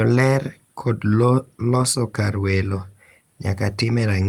ler kod loso kar welo nyaka tim e rang`iny